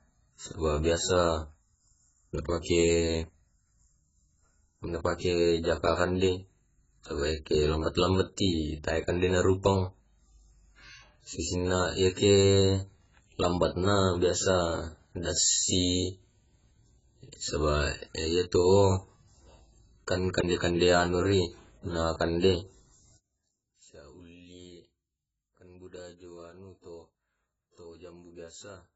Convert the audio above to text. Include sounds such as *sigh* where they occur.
saba biasa na pake na pake jaka kande saba yake lambat-lambat i tae kande narupang susinna yake *hesitation* lambat na biasa dassi saba yato’o kan kande kande anu ri na kande sia ulli kan buda jo anu to to jambu biasa